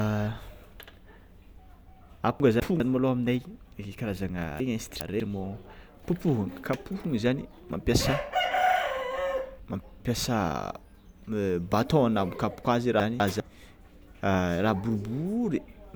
Amponga zany môlô aminay karazagna regny instrument popohagna kapohona zany mampiasa mampiasa baton hanapokapoka azy raha zany raha boribory